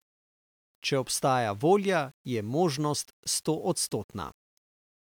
Če obstaja volja, je možnost stoodstotna.